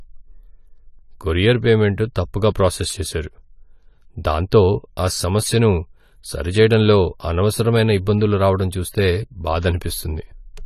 Courier payment తప్పుగా process చేసారు, దాంతో ఆ సమస్యను సరిచేయడంలో అనవసరమైన ఇబ్బందులు రావటం చూస్తే బాధనిపిస్తుంది.